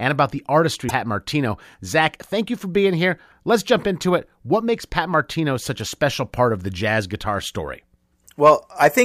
and about the artistry Pat Martino. Zach, thank you for being here. Let's jump into it. What makes Pat Martino such a special part of the jazz guitar story? Well, I think